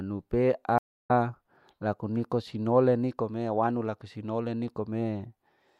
anu pea laku niko sinole nikome, awanu laku sinole nikome